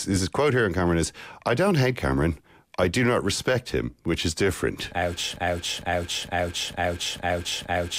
his quote here on Cameron is, "I don't hate Cameron." I do not respect him, which is different. Ouch. politics